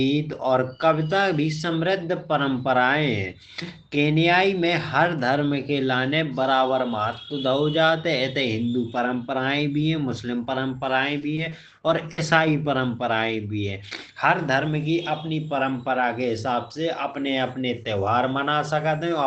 और कविता भी समृद्ध परम्पराये हैं। किनियाई में हर धर्म के लिए बराबर महत्व दिया जात है इत्ते हिन्दू परम्पराये भी हैं। मुस्लिम परम्पराये भी हैं और ईसाई परम्पराये भी हैं। हर धर्म की अपनी परंपरा के हिसाब से अपने अपने त्योहार मना साकत हैं। और